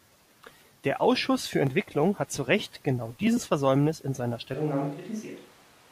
Der Ausschuss für Entwicklung hat zu Recht genau dieses Versäumnis in seiner Stellungnahme kritisiert.